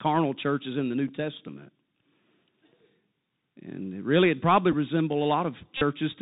carnal churches in the New Testament. And it really, it'd probably resemble a lot of churches